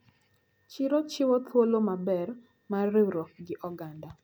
Chiro chiwo thuolo maber mar riwruok gi oganda.